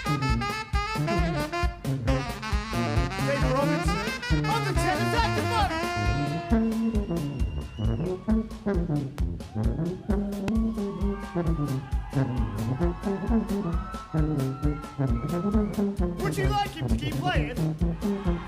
Thank you.